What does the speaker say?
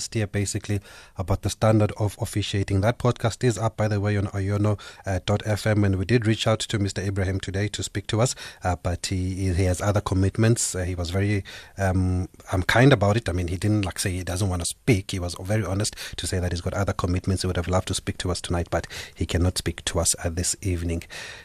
year, basically about the standard of officiating. That podcast is up, by the way, on iono.fm. Uh, and we did reach out to Mr. Ebrahim today to speak to us, uh, but he, he has other commitments. Uh, he was very um, I'm kind about it. I mean, he didn't like say he doesn't want to speak. He was very honest to say that he's got other commitments. He would have loved to speak to us tonight, but he cannot speak to us at uh, this evening.